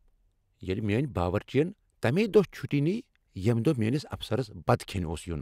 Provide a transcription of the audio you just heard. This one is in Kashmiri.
ییٚلہ میٲنۍ باورچی ین تمی دۄہ چھٹی نیہ ییٚمہ دۄہہ میٲنس افسرس بتہٕ کھیٚنہ اوس ین۔